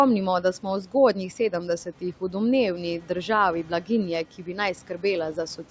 Spomnimo, da smo v zgodnjih sedemdesetih, v domnevni državi blaginje, ki bi naj skrbela za socialne